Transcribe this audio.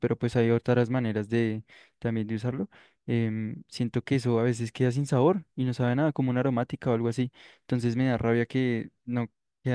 Pero pues hay otras maneras de también de usarlo. Em, siento que eso a veces queda sin sabor y no sabe a nada, como una aromática o algo así. Entonces me da rabia que no